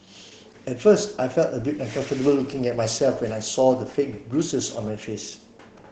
at first I felt a bit uncomfortable looking at myself when I saw the fake bruises on my face